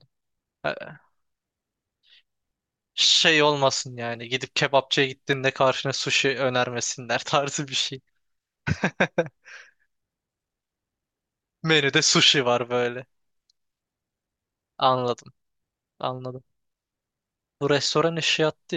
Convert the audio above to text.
Ha, Şey olmasın yani gidip kebapçıya gittiğinde karşına sushi önermesinler tarzı bir şey. Menüde sushi var böyle. Anladım. Anladım. Bu restoran işi yattı